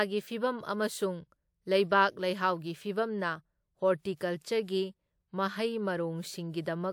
ꯐꯤꯚꯝ ꯑꯃꯁꯨꯡ ꯂꯩꯕꯥꯛ ꯂꯩꯍꯥꯎꯒꯤ ꯐꯤꯚꯝꯅ ꯍꯣꯔꯇꯤꯀꯜꯆꯔꯒꯤ ꯃꯍꯩ ꯃꯔꯣꯡꯁꯤꯡꯒꯤꯗꯃꯛꯇ